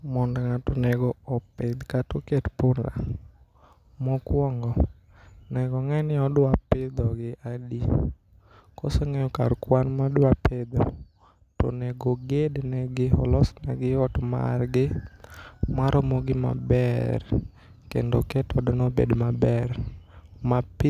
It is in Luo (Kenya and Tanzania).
Mondo ng'ato onego opidh kato ket punda. Mokwongo, onego ong'e ni odwa pidho gi adi, koseng'eyo kar kwan modwa pidho, to onego ogedne gi olsne gi ot margi. Maromo gi maber, kendo oket odno obed maber, ma pi